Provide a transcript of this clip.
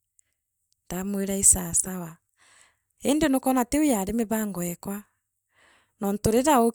ndamwira isasawa indi nukwona tiu yari mibango ekwa nontu riria